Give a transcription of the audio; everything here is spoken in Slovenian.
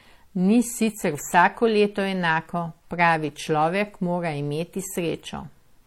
Ni sicer vsako leto enako, pravi, človek mora imeti srečo.